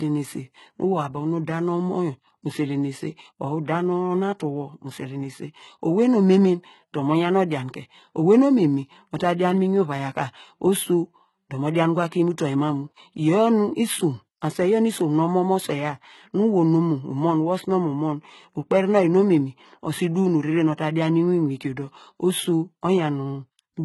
selenese nu wor abo okunu udan omo yor mu selenese, onatu wor mu selenese, owey nu omemen dor mo yan odianke, owei nu omemen dor mu ta dian mu inwin uvayh ka, dor oso mo dian kuwor akimn utuwyn mam mu iyor yor nu isom, aswei yor nu isom nu omo swenya nu wor onomo umon wor osinomo umon dor ukperin nu oyi dor omeme osu duw mo rere dor nu ota dian mu inwinkio dor oyo oyan ubo